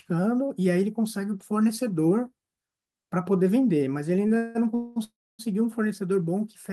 praticando, e aí ele consegue o fornecedor para poder vender. Mas ele ainda não conseguiu um fornecedor bom que